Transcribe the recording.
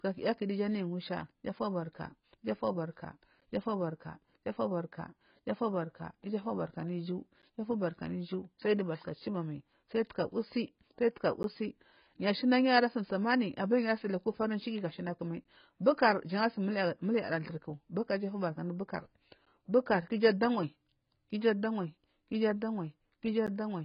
taga kinaya akidu iju anuyi ngusha iju afubaka iju afubarka iju afubarka iju afubaka iju afubarka anu iju iju afubaka anu iju su ayi giya bathka chiba mayi sai taga usi sai taga usi yu ashine nyu asi samani abiri yu ara asili aku farm chiki ashina mai bukar jau asi muhda turku bukar iju afubaka bukar ku iju adawoyi. Ku iju ada wayyi ku iju ada wayi